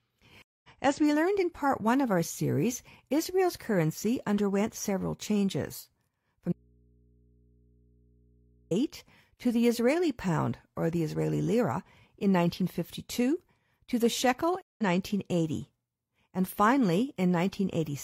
As we learned in part one of our series, Israel's currency underwent several changes. From 1948 to the Israeli pound, or the Israeli lira, in 1952 to the shekel 1980. And finally, in 1986,